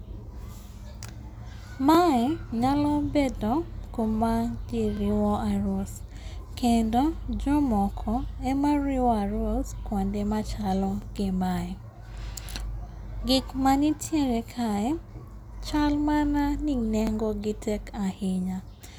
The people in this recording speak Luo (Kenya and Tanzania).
Mae nyalo bedo kuma ji riwo arus. Kendo jomoko ema riwo arus kuonde machalo gimae. Gik manitiere kae chal mana ni nengo gi tek ahinya.